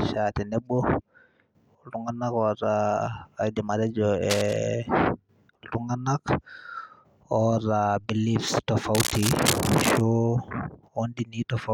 paasha tenebo iltung'anak oota aidim atejo iltung'anak oota believes tofauti ashu oo indinii tofauti